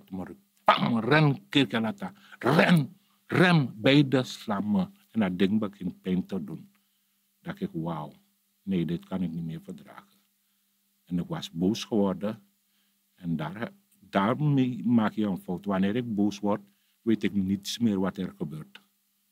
me Pam, ren, kirkelata. Ren, rem, beide slaan me. En dat ding begint pijn te doen. dat ik, wauw, nee, dit kan ik niet meer verdragen. En ik was boos geworden. En daar daarmee maak je een fout. Wanneer ik boos word, weet ik niets meer wat er gebeurt.